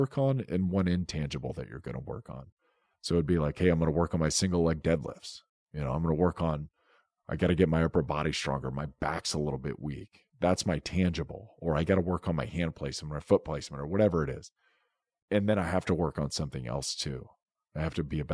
work on and one intangible that you're going to work on so it'd be like hey i'm going to work on my single leg deadlifts you know i'm going to work on i got to get my upper body stronger my back's a little bit weak that's my tangible or i got to work on my hand placement or foot placement or whatever it is and then i have to work on something else too I have to be a